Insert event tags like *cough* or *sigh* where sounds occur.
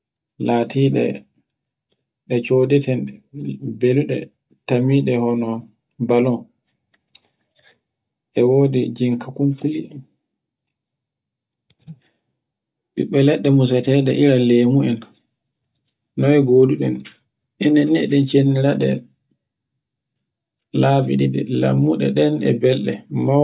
latiɗe ɗe sodoten beluɗe tammiɗe hono balu. e wodi jinka kunkuy. *noise* ɓiɓɓe leɗɗe musete ɓe ira lemu en, noye goduɗen. enen ni e ɗen cendiraɗen laɓi ɗiɗi lammuɗe ɗen e belɗe.